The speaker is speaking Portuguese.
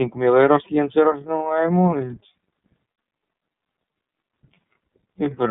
mil euros, 500 euros não é muito. E